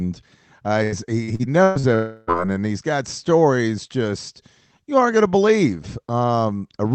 Uh, he's, he, he knows everyone, and he's got stories just you aren't going to believe. Um, a